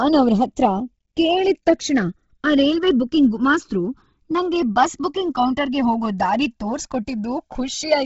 ನಾನ್ ಅವ್ರ್‌ ಹತ್ರ ಕೇಳಿದ್ ತಕ್ಷಣ ಆ ರೈಲ್ವೆ ಬುಕಿಂಗ್ ಗುಮಾಸ್ತ್ರು ನಂಗೆ ಬಸ್ ಬುಕಿಂಗ್ ಕೌಂಟರ್ಗ್ ಹೋಗೋ ದಾರಿ ತೋರ್ಸ್ಕೊಟ್ಟಿದ್ದು ಖುಷಿ ಆಯ್ತು.